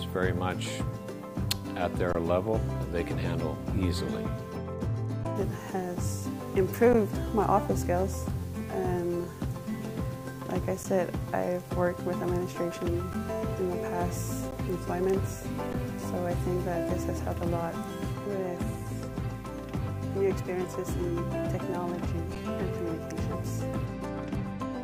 very much at their level that they can handle easily. It has improved my office skills and like I said, I've worked with administration in the past employments, so I think that this has helped a lot with new experiences in technology and communication